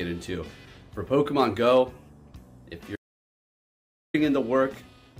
get into. For Pokemon Go, if you're in the work,